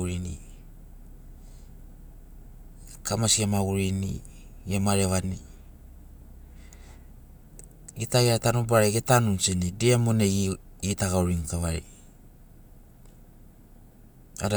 kamasi emaḡurini emarevani ḡita ḡera tanobarai ḡetanuni senaḡi dia monai eḡitaḡaurini kavari vada